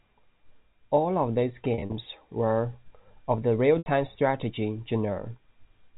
All of these games were of the real-time strategy genre.